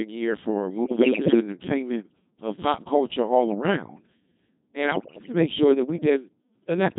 year for movies and entertainment of pop culture all around. And I wanted to make sure that we did an